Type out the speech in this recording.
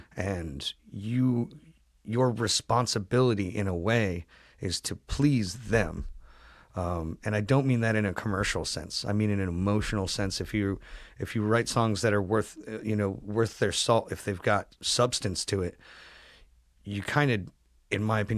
and you your responsibility in a way is to please them um, and I don't mean that in a commercial sense. I mean in an emotional sense. If you if you write songs that are worth uh, you know worth their salt, if they've got substance to it, you kind of, in my opinion,